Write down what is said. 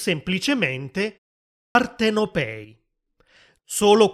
semplicemente partenopei. Solo